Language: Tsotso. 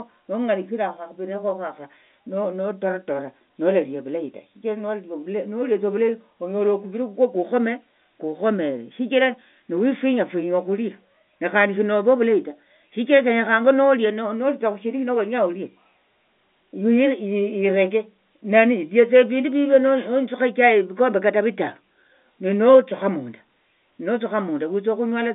nong'alishira akhaviri khokho akha notoratora nolalia ovulayi ta shichira nolalia ovule noliatsa ovulayi onyola okuviri kukwo kukhomere shichira niwifinya finya okhulia nikhandi shinove ovulayi ta shichira kenyekhanga nolia nolitsa khushindu shino wenya olie iwe ireke nani liatsa evindu vivyo notsukha ichai vikombe kata vitaru nenitsukha munda notsukha munda withokhunyola